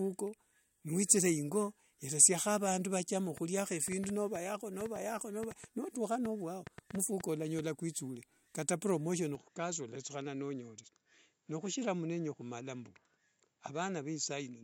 mfuko niwithire ingo yeresiaho avandu vathama khuliakho phindu novayakho novayakho novayakho nothuhana novwao mfuko walanyola kwithule kata promotion khukasi welethukhana nonyore. Nokhushira nindenya khumala mbu, avana vaisaino